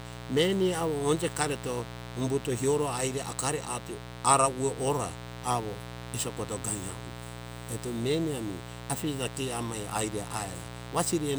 meni awo onje kareto umbuto hioro ari akari atora ara ueh ora awo isokoto